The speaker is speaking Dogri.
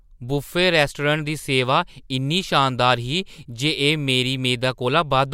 बुफे रैस्टोरैंट दी सेवा इन्नी शानदार ही जे एह्‌ मेरी मेदें कोला बद्ध